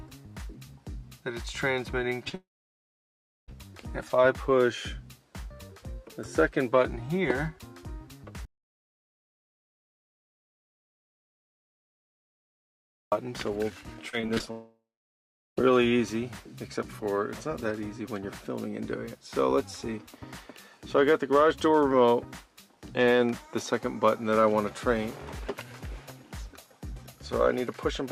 that it's transmitting channel If I push the second button here, button, so we'll train this really easy, except for it's not that easy when you're filming and doing it. So let's see. So I got the garage door remote and the second button that I want to train. So I need to push them